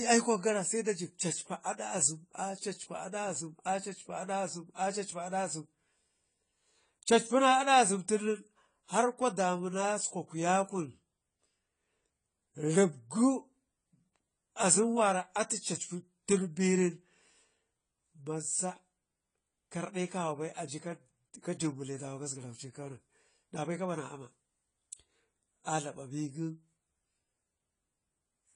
l'aikwak gara se da jib cacpa azem a cacpa azem a cacpa ada azem acacpa ada azem cacpina ada azem tun nen har kwaɗamina sukwakya kun, ribgu azem wara atu cacpi tun benin maza karde kawabai aji ka jimbile dawa gasgaraucin nabai kabana amma a dlamba be gon